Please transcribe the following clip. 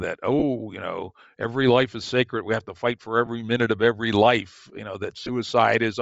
that oh, you know, every life is sacred. We have to fight for every minute of every life. You know that suicide is a